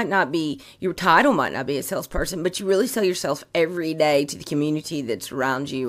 not be your title might not be a salesperson, but you really sell yourself every day to the community that's around you.